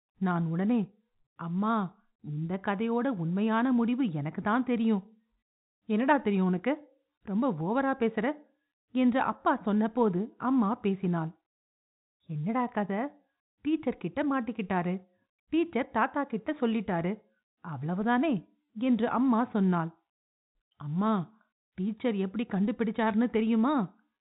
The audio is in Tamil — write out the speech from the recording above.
நான் உடனே அம்மா இந்த கதையோட உண்மையான முடிவு எனக்கு தான் தெரியும் என்னடா தெரியும் உனக்கு ரொம்ப ஓவரா பேசுற என்று அப்பா சொன்னபோது அம்மா பேசினாள் என்னடா கதை டீச்சர் கிட்ட மாட்டிக்கிட்டாரு டீச்சர் தாத்தா கிட்ட சொல்லிட்டாரு அவ்வளவுதானே என்று அம்மா சொன்னாள் அம்மா டீச்சர் எப்படி கண்டுபிடிச்சாருன்னு தெரியுமா